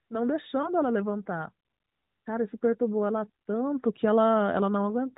não deixando ela levantar. Cara, isso perturbou ela tanto que ela, ela não aguentou.